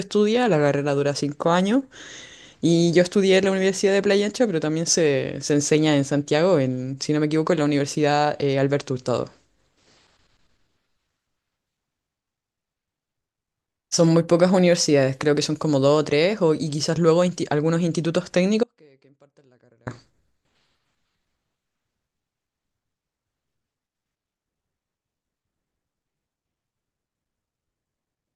estudia, la carrera dura cinco años, y yo estudié en la Universidad de Playa Ancha, pero también se, se enseña en Santiago, en, si no me equivoco, en la Universidad eh, Alberto Hurtado. Son muy pocas universidades, creo que son como dos o tres, o- y quizás luego insti- algunos institutos técnicos